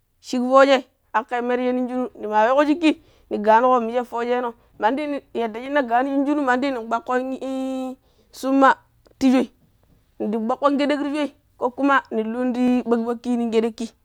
shik foojei aƙai yu merje nong shinu ne maa ka weeƙo shikki ne gaanuƙo mije foojeeno. Mandi yaɗɗa shi ne gaaniji shinu mandi nen dang kpaƙƙon summa ti shoi nedi kpaƙƙon keɗek to shoi ko kuma nen lunn ti ɓakɓakki nong keɗekki